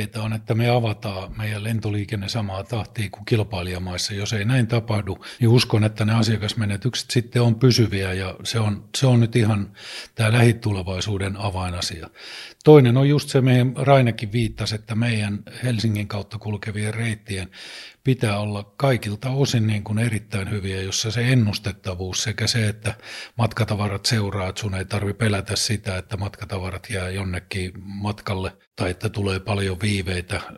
on, että me avataan meidän lentoliikenne samaa tahtia kuin kilpailijamaissa. Jos ei näin tapahdu, niin uskon, että ne asiakasmenetykset sitten on pysyviä ja se on, se on nyt ihan tämä lähitulevaisuuden avainasia. Toinen on just se, mihin Rainakin viittasi, että meidän Helsingin kautta kulkevien reittien pitää olla kaikilta osin niin kuin erittäin hyviä, jossa se ennustettavuus sekä se, että matkatavarat seuraa, että sun ei tarvi pelätä sitä, että matkatavarat jää jonnekin matkalle tai että tulee paljon viiveitä,